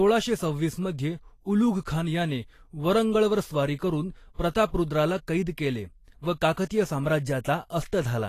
सोळाशे सव्हीस मध्ये उलुघखान याने वरंगळवर स्वारी करून प्रतापरुद्राला कैद केले व काकतीय साम्राज्याचा अस्त झाला.